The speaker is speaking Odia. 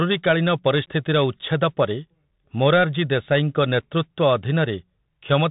ଜରୁରୀକାଳୀନ ପରିସ୍ଥିତିର ଉଚ୍ଛେଦ ପରେ, ମୋରାର୍‌ଜୀ ଦେଶାଈଙ୍କ ନେତୃତ୍ୱ ଅଧୀନରେ କ୍ଷମତାକୁ